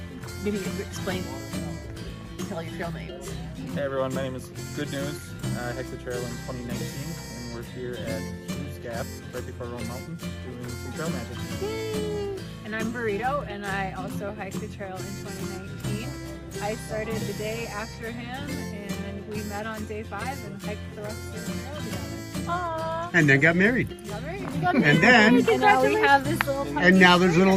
Maybe you can explain, tell your trail names. Hey everyone, my name is Good News. I hiked the trail in 2019 and we're here at Hughes Gap, right before Roan Mountain, doing some trail magic. Yay! And I'm Burrito and I also hiked the trail in 2019. I started the day after him and we met on day five and hiked the rest of the trail together. Aww! and then got married. Got married. And then, and now we have this little. And now there's little